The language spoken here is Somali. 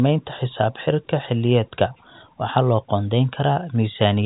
samaynta xisaab xidhka xilliyeedka waxa loo qoondayn karaa miisaaniyadda.